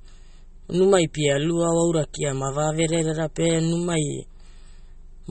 numai pie aluao aura kia mava vererera pe numai